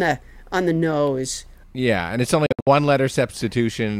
the on the nose. Yeah, and it's only a one-letter substitution